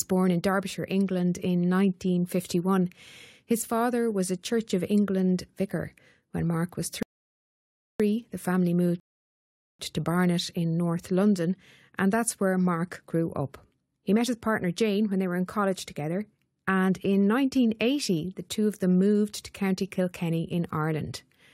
born in Derbyshire, England in 1951. His father was a Church of England vicar. When Mark was three, the family moved to Barnet in North London, and that's where Mark grew up. He met his partner Jane when they were in college together, and in 1980, the two of them moved to County Kilkenny in Ireland.